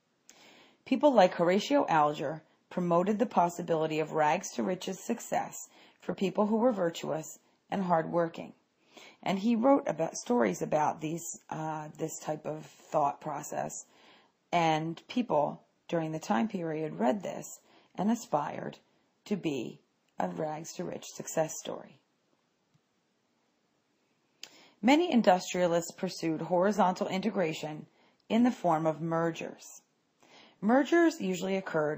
People like Horatio Alger promoted the possibility of rags to riches success for people who were virtuous and hardworking. And he wrote about stories about these uh, this type of thought process, and people during the time period read this and aspired to be a rags to rich success story. Many industrialists pursued horizontal integration in the form of mergers. Mergers usually occurred